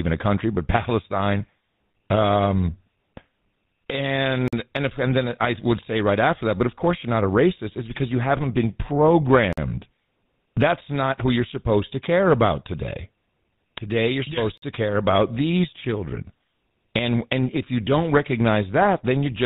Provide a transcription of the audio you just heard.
even a country, but Palestine. Um, and and if, and then I would say right after that, but of course you're not a racist. Is because you haven't been programmed. That's not who you're supposed to care about today. Today you're supposed yes. to care about these children. And and if you don't recognize that, then you're just